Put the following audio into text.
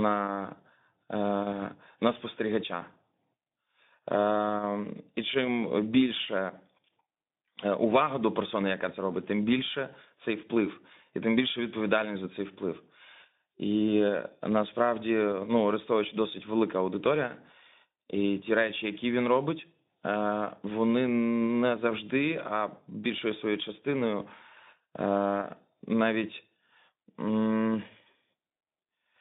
на, е, на спостерігача. Ем, і чим більше е, увага до персони, яка це робить, тим більше цей вплив, і тим більше відповідальність за цей вплив. І насправді ну, Арестович досить велика аудиторія, і ті речі, які він робить, е, вони не завжди, а більшою своєю частиною е, навіть